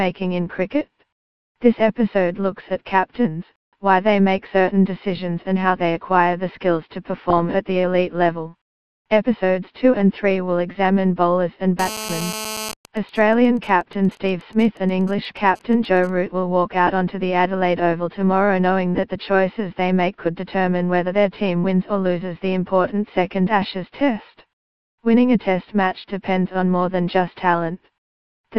in cricket. This episode looks at captains, why they make certain decisions and how they acquire the skills to perform at the elite level. Episodes 2 and 3 will examine bowlers and batsmen. Australian captain Steve Smith and English captain Joe Root will walk out onto the Adelaide Oval tomorrow knowing that the choices they make could determine whether their team wins or loses the important second Ashes test. Winning a test match depends on more than just talent. The